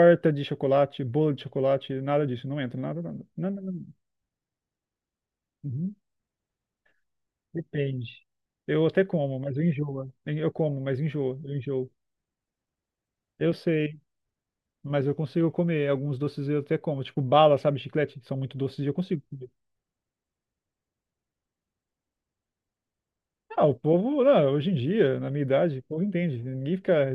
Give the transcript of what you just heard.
Torta de chocolate, bolo de chocolate, nada disso. Não entra, nada, nada. nada. não, Uhum. Depende. Eu até como, mas eu enjoo. Eu como, mas enjoo. Eu enjoo. Eu sei. Mas eu consigo comer alguns doces eu até como, tipo bala, sabe, chiclete, que são muito doces, eu consigo comer. Ah, o povo, ah, hoje em dia, na minha idade, o povo entende, ninguém fica